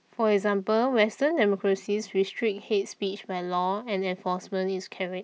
for example western democracies restrict hate speech by law and enforcement is carried